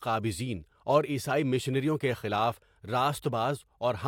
قابضین اور عیسائی مشنریوں کے خلاف راست باز اور